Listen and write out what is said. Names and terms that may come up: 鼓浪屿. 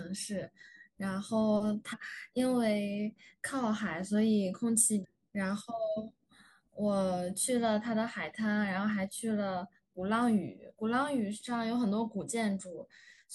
市，然后因为靠海，所以空气比然后我去了它的海滩，然后还去了鼓浪屿。鼓浪屿上有很多古建筑，